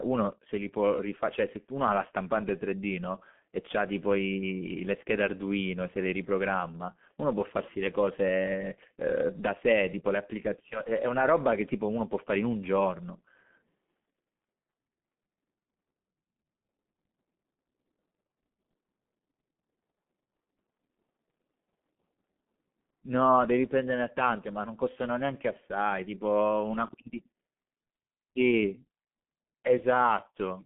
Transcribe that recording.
uno se li può rifare, cioè se uno ha la stampante 3D, no? E c'ha tipo i- le schede Arduino e se le riprogramma, uno può farsi le cose eh, da sé, tipo le applicazioni. È è una roba che tipo uno può fare in un giorno. No, devi prenderne tante, ma non costano neanche assai, tipo una quindicina. Sì. Esatto,